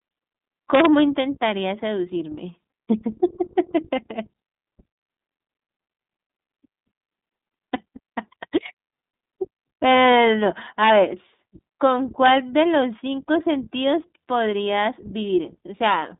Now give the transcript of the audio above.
¿Cómo intentaría seducirme? Pero no, no, no. no. A ver, s- ¿con cuál de los cinco sentidos podrías vivir? O sea,